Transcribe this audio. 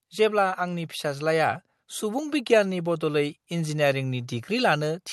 जेब्ला आंनि फिसाज्लाया सुबुं बिगियाननि बदलै इंजीनियारिंनि डिग्री लानो